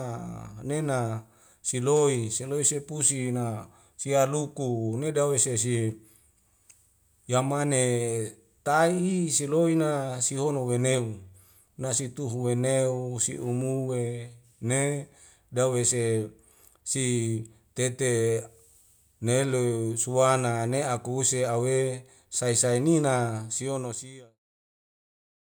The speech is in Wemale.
nena siloi siloi sepusi na sia luku nedawese si yamane taihi siloina sihono weuneu nasituhu weuneu siumue ne dawese si tete nelu suana ne'akuse awe sai sainina siono sia sai sainie